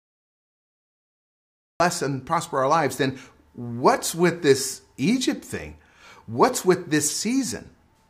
bless and prosper our lives, then what's with this Egypt thing? What's with this season?